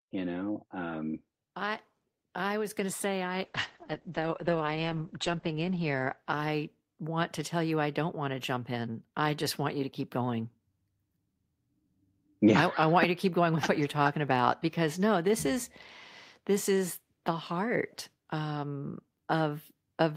you know? Um, I, I was going to say, I, though, though I am jumping in here, I want to tell you, I don't want to jump in. I just want you to keep going. Yeah. I, I, want you to keep going with what you're talking about because no, this is this is the heart um, of of